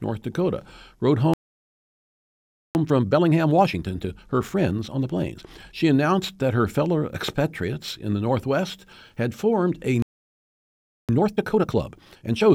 North Dakota, rode home from Bellingham, Washington to her friends on the plains. She announced that her fellow expatriates in the Northwest had formed a North Dakota club and chosen